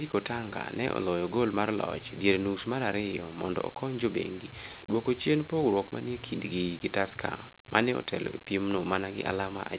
Derrick Otanga ne oloyo gol mar loch e dier nus mar ariyo mondo okony jobengi duoko chien pogruok manie kindgi gi Tusker ma otelo e piemno mana gi alama